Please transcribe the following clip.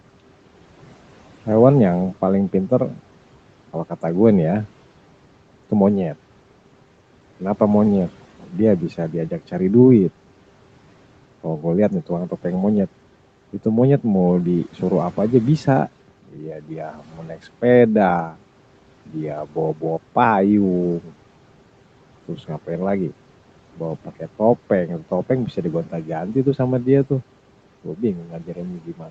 Hewan yang paling pintar, kalau kata gue nih ya, itu monyet. Kenapa monyet? Dia bisa diajak cari duit, kalau gue lihat, itu orang topeng monyet. Itu monyet mau disuruh apa aja bisa. Dia mau naik sepeda, dia bawa-bawa payung, terus ngapain lagi bawa pakai topeng, itu topeng bisa gonta ganti tuh sama dia tuh. Gue bingung ngajarinya gimana.